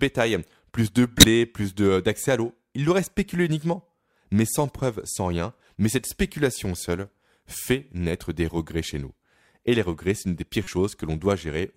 bétail, plus de blé, plus d'accès à l'eau. Il l'aurait spéculé uniquement, mais sans preuve, sans rien. Mais cette spéculation seule fait naître des regrets chez nous. Et les regrets, c'est une des pires choses que l'on doit gérer